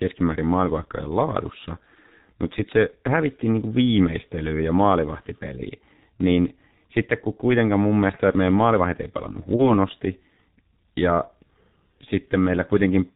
keskimäärin maalipaikkojen laadussa, mutta sitten se hävittiin niin kuin viimeistelyyn ja maalivahtipeliin, niin sitten kun kuitenkaan mun mielestä meidän maalivahdit ei pelannut huonosti ja sitten meillä kuitenkin